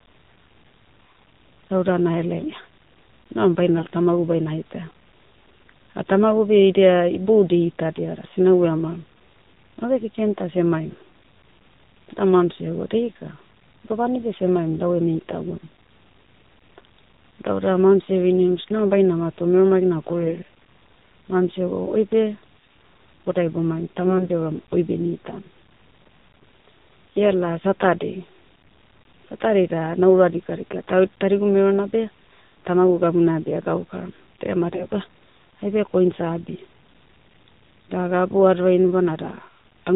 Lauda nahelaim ia, nauram bainal tamagu bainaha itaia. Ah tamagu beh idia, iboudi eitadia da sinagu eha maorom, nabe keken ta semaim. Da mams ego daika. Babani beh semaimlau eme itagum. Lauda mams erinim sh naram bainama toh mero maragina gorere. Mams egou oibe, bo dai bomaim tama beuram oi beine itam. Iala satadei. Satadei da naura dikadika ta- tadigu merona beh, tamagu gabuna abia gaukaram. Dema degwa eh, aibe coins abi. Da gabu adorai inibana da,